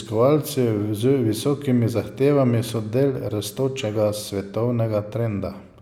obiskovalci z visokimi zahtevami so del rastočega svetovnega trenda.